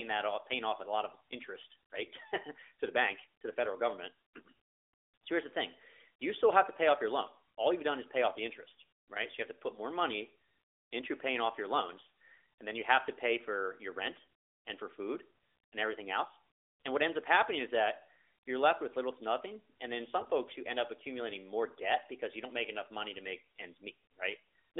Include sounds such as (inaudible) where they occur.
that off, paying off a lot of interest, right? (laughs) to the bank, to the federal government. (clears throat) so here's the thing. You still have to pay off your loan. All you've done is pay off the interest right? So you have to put more money into paying off your loans. And then you have to pay for your rent and for food and everything else. And what ends up happening is that you're left with little to nothing. And then some folks who end up accumulating more debt because you don't make enough money to make ends meet, right?